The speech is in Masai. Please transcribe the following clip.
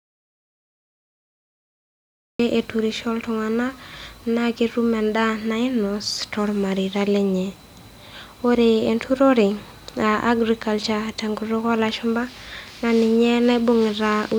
eturisho iltung'ana, naa ketum endaa nainos tolmareita lenye. Ore enturore a agriculture te nkutuk o lashumba, naa ninye naibung'ita